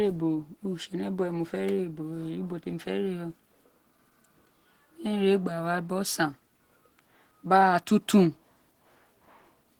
who oritsene by we m̃o fe re ubo eyr ubo temi fé ve ren aba wa udo sán br gra tuntun